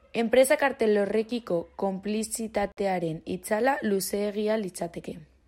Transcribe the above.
Enpresa kartel horrekiko konplizitatearen itzala luzeegia litzateke.